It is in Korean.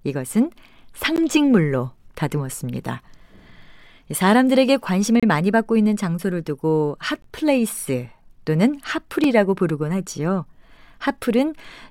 이것은 상징물로 다듬었습니다. 사람들에게 관심을 많이 받고 있는 장소를 두고 핫플레이스 또는 핫플이라고 부르곤 하지요. 핫플은